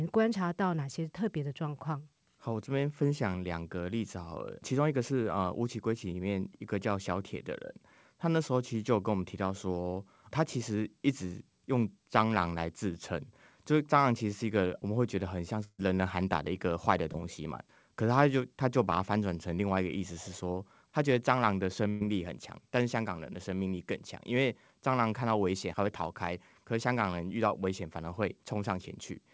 观察到哪些特别的状况？好，我这边分享两个例子好了，其中一个是呃《乌起归起》里面一个叫小铁的人，他那时候其实就跟我们提到说，他其实一直用蟑螂来自称，就是蟑螂其实是一个我们会觉得很像是人人喊打的一个坏的东西嘛。可是他就他就把它翻转成另外一个意思是说，他觉得蟑螂的生命力很强，但是香港人的生命力更强，因为蟑螂看到危险还会逃开，可是香港人遇到危险反而会冲上前去。